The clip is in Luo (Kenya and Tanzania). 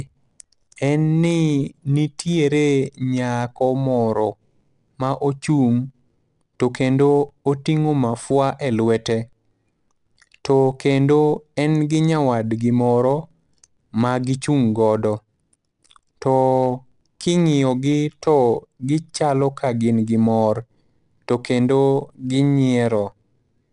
en ni nitiere nyako moro ma ochung' to kendo oting'o mafua e lwete. To kendo en gi nyawadgi moro magichung' godo. To king'iyo gi to gichalo ka gin gi mor, to kendo ginyiero.